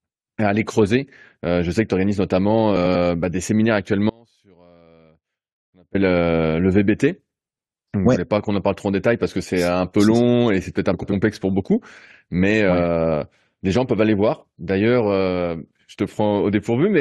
à aller creuser. Euh, je sais que tu organises notamment euh, bah, des séminaires actuellement appelle euh, le VBT. Donc, ouais. Je ne pas qu'on en parle trop en détail parce que c'est un peu long et c'est peut-être un peu complexe pour beaucoup, mais les gens peuvent aller voir. D'ailleurs, je te prends au dépourvu, mais